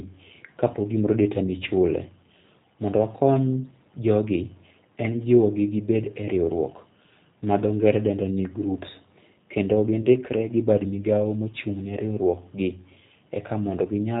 kapo gimoro de tami chule. Mondo wakony jogi en jiwo gi gibed e riwruok ma dho ngere dendo ni grups kendo gindikre gi bad migawo mochung' ne riwruokgi eka mondo ginya